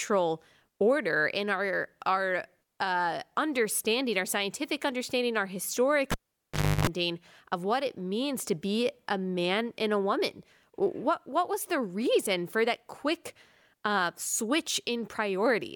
natural order in our, our, uh, understanding, our scientific understanding, our historic understanding of what it means to be a man and a woman. What what was the reason for that quick uh, switch in priorities?